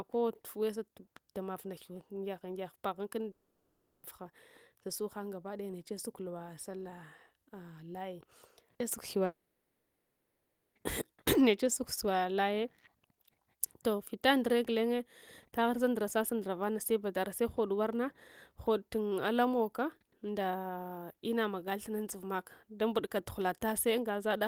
kowa dama aufal hiyu ngyagha ngyagh paghanika paghankan anbefagha susahan gabataya neche suk luwa sala sala laya e suk hiyuwa neche suk luwa laya to vita ndra glennye harsa sasa ndra se badara se hod warna hodt ala moka nda ina maga thina andziva maka da mbdka duhula tase angasa